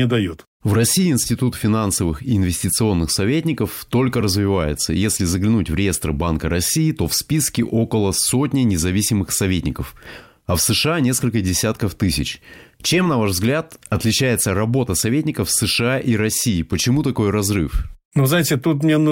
дает. В России Институт финансовых и инвестиционных советников только развивается. Если заглянуть в реестр Банка России, то в списке около сотни независимых советников – а в США несколько десятков тысяч. Чем, на ваш взгляд, отличается работа советников в США и России? Почему такой разрыв? Ну, знаете, тут мне